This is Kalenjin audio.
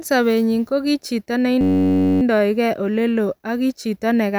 sobenyi ki chito ne indoigei ole loo, ak ki chita ne